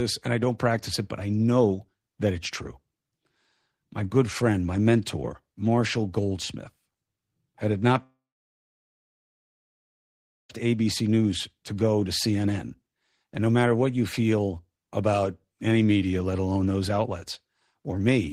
this and I don't practice it, but I know that it's true. My good friend, my mentor, Marshall Goldsmith, had it not ABC News to go to CNN. And no matter what you feel about any media, let alone those outlets, or me